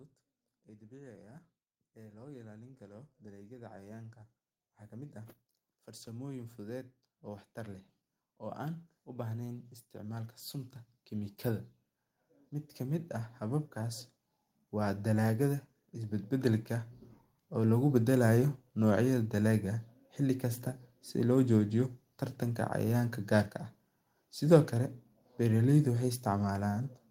oo dabiciga eh ee lo ilalin karo cayayanka waxaa kamiid ah farsamooyin fuduud oo wax tar leh oo an u bahnen isticmal sunta cemikada oo lagu badalayo nocyaada salagyaada si lo jojiyo tar tanka cayayanka sithokale beera leyda waxee isticmalan